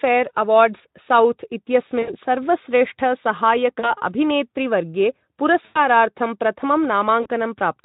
awards South इत्यस्मिन् सर्वश्रेष्ठसहायकअभिनेत्रीवर्गे पुरस्कारार्थं प्रथमं नामाङ्कनं प्राप्तम्